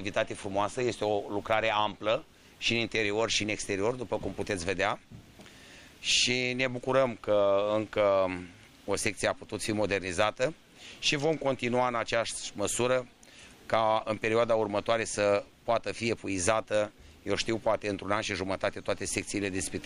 activitate frumoasă. Este o lucrare amplă și în interior și în exterior, după cum puteți vedea. Și ne bucurăm că încă o secție a putut fi modernizată și vom continua în aceeași măsură ca în perioada următoare să poată fi epuizată, eu știu, poate într-un an și jumătate toate secțiile din spital